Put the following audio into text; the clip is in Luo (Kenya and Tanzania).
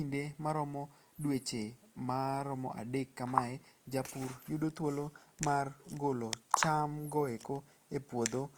kinde maromo dweche maromo adek kamae japur yudo thuolo mar golo chamgoeko e puodho